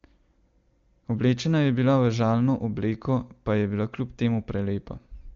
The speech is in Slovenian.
Oblečena je bila v žalno obleko, pa je bila kljub temu prelepa.